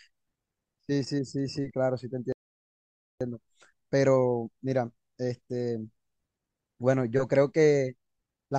Sí, sí, sí, sí, claro, sí te entiendo. Pero mira, este, bueno, yo creo que las